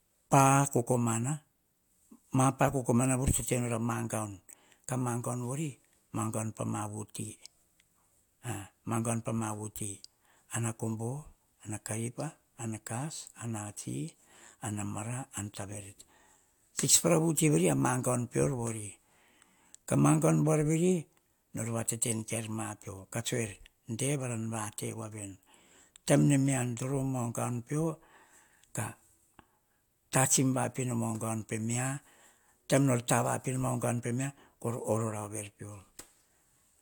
Pa kokomana ma pakokomana vori a magaun pama vuti, a magaun pama vuti. Anta verete six para vuti veri a magaun pior vori ka magaun buar veri nor vateten kair po mapeo de varan vate vuaveni taim ne mia droun mo gaun pio ka tatsim vapino mo gaun pe mea, taim no tavapino mo gaun pe mia kor orora over pio.